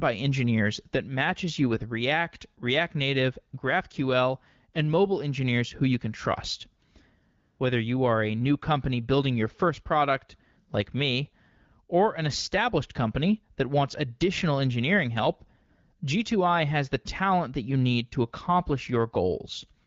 by engineers that matches you with React, React Native, GraphQL, and mobile engineers who you can trust. Whether you are a new company building your first product, like me, or an established company that wants additional engineering help, g two i has the talent that you need to accomplish your goals.